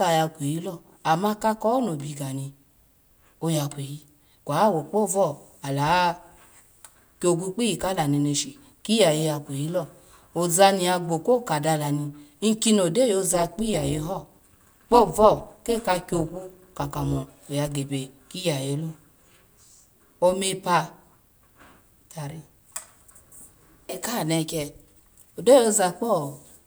ya kweyi lo ama ka koho no bigani oya kweyi, kweyi awo kpovu ala wa kyagu kpiyi kala neneshi, kiyaye ya kweyilo ozani ya gbo ko kadalani, inkoni ogyo yoza kpiyaye, kpovu ga kyagu mo ya gebe kiyaye lo, omep ase kaha neke doyoza kpo